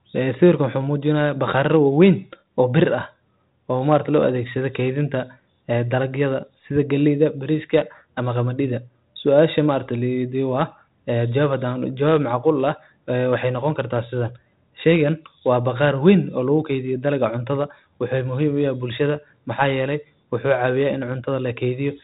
Bakhaarrada hadhuudhka waa dhismayaal muhiim ah oo loogu talagalay kaydinta iyo ilaalinta hadhuudhka sida galleyda, masagada, iyo bariiska, si looga hortago wasakhowga, qoyaanka, iyo cayayaanka. Silos-yadani waxay ka caawiyaan beeraleyda iyo ganacsatada in ay si habsami leh u maareeyaan badeecadaha beeraha, iyagoo hubinaya in hadhuudhka aan lumin tayadiisa